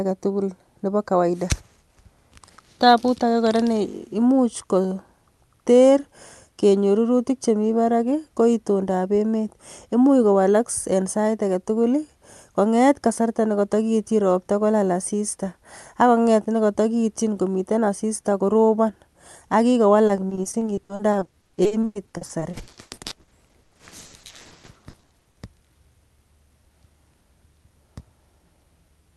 agetugul nebo kawaida taput age kora ne imuch koter kenyor rurutik chemi barak ko itondaab emet imuch kowalak eng' sait agetugul kong'et kasarta nekatakiityin ropta kolal asista akong'et nekatakiityin asista koropan akowalak mising' itondaab emet kasari